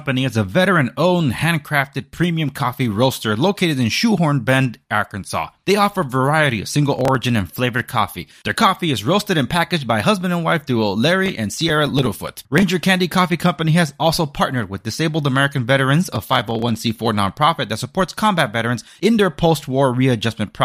Company is a veteran owned, handcrafted premium coffee roaster located in Shoehorn Bend, Arkansas. They offer a variety of single origin and flavored coffee. Their coffee is roasted and packaged by husband and wife duo Larry and Sierra Littlefoot. Ranger Candy Coffee Company has also partnered with Disabled American Veterans, a 501c4 nonprofit that supports combat veterans in their post-war readjustment